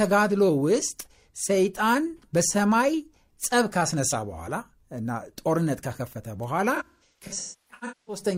ተጋድሎ ውስጥ ሰይጣን በሰማይ ጸብ ካስነሳ በኋላ እና ጦርነት ከከፈተ በኋላ ከሰማይ አንድ ሶስተኛ